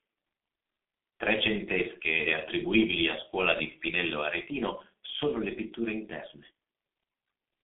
Trecentesche e attribuibili a scuola di Spinello Aretino sono le pitture interne.